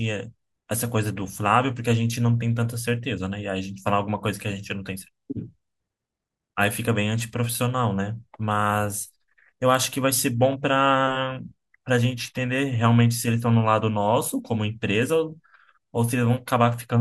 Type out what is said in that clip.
é, essa coisa do Flávio, porque a gente não tem tanta certeza, né? E aí a gente falar alguma coisa que a gente não tem certeza. Aí fica bem antiprofissional, né? Mas eu acho que vai ser bom para para a gente entender realmente se eles estão no lado nosso, como empresa, ou, ou se eles vão acabar ficando